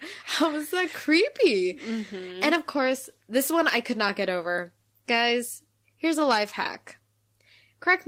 how was that creepy mm-hmm. and of course this one i could not get over guys here's a life hack correct